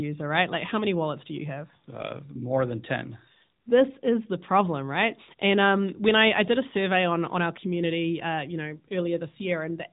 user right like how many wallets do you have uh, more than 10 this is the problem, right? And um, when I, I, did a survey on on our community, uh, you know, earlier this year, and the